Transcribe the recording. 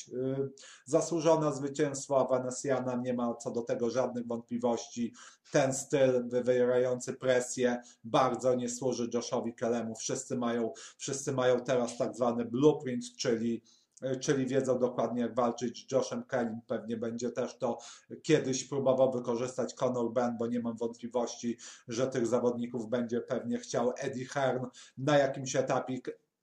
Y, zasłużone zwycięstwo Avanesiana, nie ma co do tego żadnych wątpliwości. Ten styl wywierający presję bardzo nie służy Joshowi Kellemu. Wszyscy mają, wszyscy mają teraz tak zwany blueprint, czyli E, czyli wiedzą dokładnie jak walczyć z Joshem Kellym. Pewnie będzie też to kiedyś próbował wykorzystać Conor Ben, bo nie mam wątpliwości, że tych zawodników będzie pewnie chciał Eddie Hearn na jakimś etapie